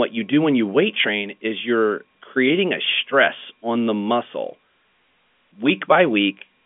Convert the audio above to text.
what you do when you weight train is you're creating a stress on the muscle week by week,